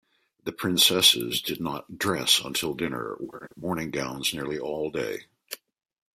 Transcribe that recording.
The princesses did not "dress" until dinner, wearing morning gowns nearly all day.